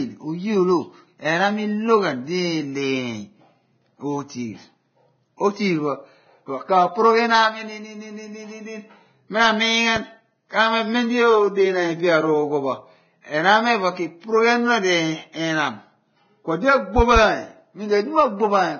oye o/lo, enaam i loghan di eeleeny ootiir pho kaporoagh enaam mo i di di di di ooooh. Na ra miin ghan inaam mo meem di o dereghinaan e/pe a/roogho pho enaam mo ephen pho ke peeroogh i noon odor i naam, kuo di agboophaany. Ku roghoophaany,